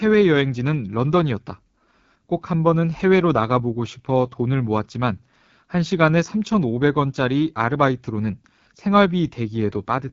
해외 여행지는 런던이었다. 꼭 한 번은 해외로 나가보고 싶어 돈을 모았지만 한시간에 3,500원짜리 아르바이트로는 생활비 대기에도